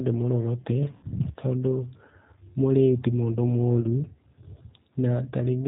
ndĩmũrogote, tondũ mũrĩu ti mũndũ mũũru, na ta rĩngĩ